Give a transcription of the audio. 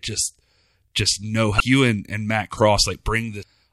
just just know how you and, and Matt Cross like bring this